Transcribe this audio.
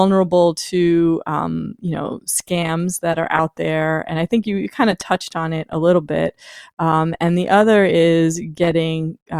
vulnerable to, um, you know, scams that are out there. And I think you, you kind of touched on it a little bit. Um, and the other is getting uh,